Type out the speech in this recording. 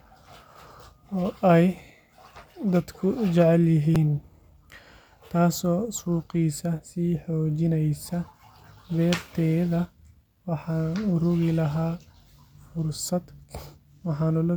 oo ay dadku jecel yihiin, taasoo suuqiisa sii xoojinaysa. Beertayda waxaan u rogi lahaa fursad